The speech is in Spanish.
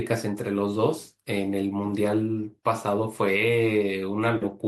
entre los dos, en el Mundial pasado fue una locura